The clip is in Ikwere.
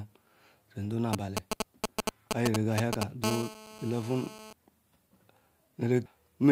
abem du na abale ayeriyam nhagbem du na abale ayeriyam nhagam ahigam de